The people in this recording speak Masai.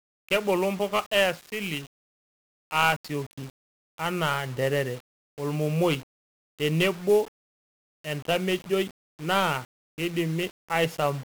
Kebulu mpuka e asili aasioki anaa nterere, olmomoi tenebo entamejoi naa keidimi aisampu